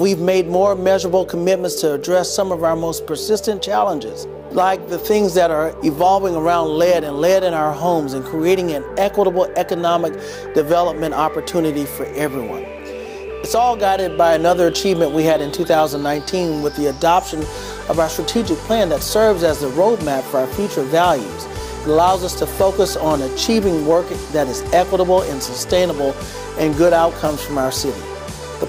we've made more measurable commitments to address some of our most persistent challenges, like the things that are evolving around lead and lead in our homes and creating an equitable economic development opportunity for everyone. It's all guided by another achievement we had in 2019 with the adoption of our strategic plan that serves as the roadmap for our future values. It allows us to focus on achieving work that is equitable and sustainable and good outcomes from our city. The